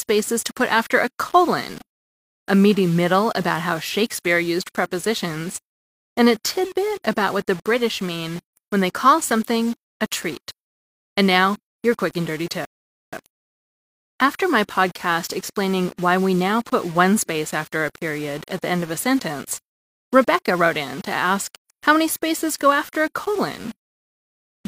spaces to put after a colon, a meaty middle about how Shakespeare used prepositions, and a tidbit about what the British mean when they call something a treat. And now, your quick and dirty tip. After my podcast explaining why we now put one space after a period at the end of a sentence, Rebecca wrote in to ask how many spaces go after a colon.